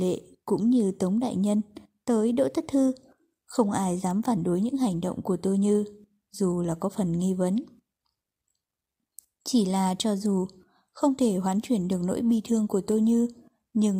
lệ cũng như Tống Đại Nhân tới Đỗ thất Thư không ai dám phản đối những hành động của tôi như dù là có phần nghi vấn chỉ là cho dù không thể hoán chuyển được nỗi bi thương của tôi như nhưng